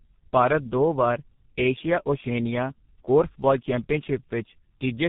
ਭਾਰਤ ਦੋ ਵਾਰ Asia Oceania korfball championship ਵਿੱਚ ਤੀਜੇ